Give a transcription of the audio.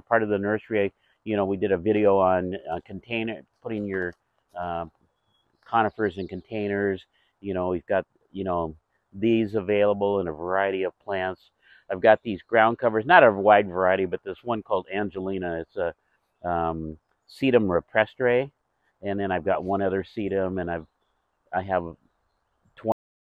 part of the nursery. You know, we did a video on a uh, container putting your uh, conifers in containers. You know, we've got you know these available in a variety of plants. I've got these ground covers, not a wide variety, but this one called Angelina. It's a um, sedum rupestre, and then I've got one other sedum, and I've I have 20